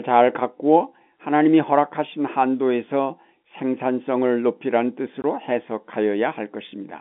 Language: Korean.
잘 가꾸어 하나님이 허락하신 한도에서 생산성을 높이라는 뜻으로 해석하여야 할 것입니다.